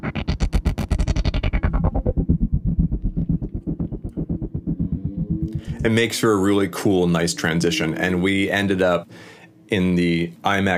it makes for a really cool, nice transition. And we ended up in the IMAX